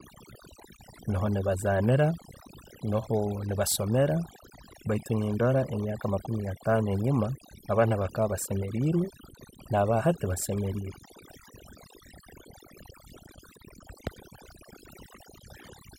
nuho nebazaniira, nuho ne'basomera baitu nendora emyaka mukamu attano enyuma, abaana bakaaba basemereirwe na'aba hati basemereirwe.